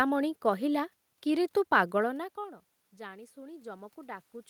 ଚୂଡ଼ାମଣି କହିଲା, କିରେ ତୁ ପାଗଳ ନା କ’ଣ, ଜାଣିଶୁଣି ଯମକୁ ଡାକୁଛୁ